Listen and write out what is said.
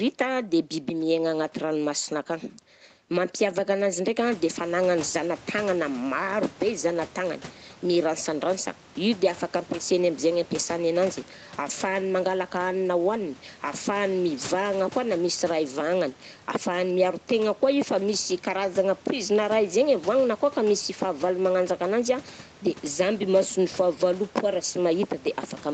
horita de biby miaigna agnaty ranomasina akany, mampiavaka anazy ndraika dia fanagnany zana-tagnana marobe zana-tagnany, miransandransana, io dia afaka ampiasainy am'zainy ampiasany ananjy, ahafahany mangalaka hanina hohaniny, ahafahany mivahagna koa na misy raha ivahagnany, ahafahany miaro tegna koa io fa misy karazagna poizina raha izaigny avoagny na koa ka misy fahavalo magnanjaka ananjy a de zamba i mason'ny fahavalo io poay raha sy mahita dia afaka